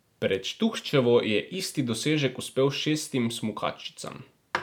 Pred Štuhčevo je isti dosežek uspel šestim smukačicam.